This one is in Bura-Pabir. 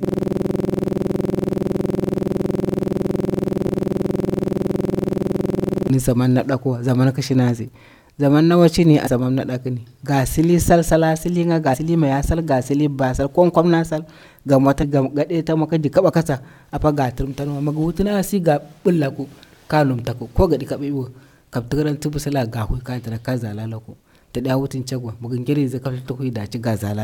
yini zaman na dakuwa zaman ki shinazi zaman na wacini an zaman nap dakuni ga sili sal, sal a silinga ga sili miya sal ga sili buba sal ko kwamna sal ga mwota gade ta mwo kaji kiba katsa apa ga tirimtaniwa mig wutini asi ga billaku kagin nu mtaku ko gadi ka babiwa kam tihira ntsifi silaga ga huwi ka tra ka zala laku da da wutin ncagiwa migin ngyarisi ka thiti huy daci gazala